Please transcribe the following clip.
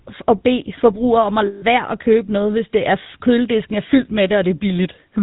at bede forbrugere om at være at købe noget, hvis det er køledisken er fyldt med det, og det er billigt. Mm.